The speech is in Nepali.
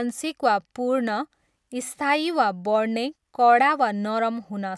आंशिक वा पूर्ण, स्थायी वा बढ्ने, कडा वा नरम हुन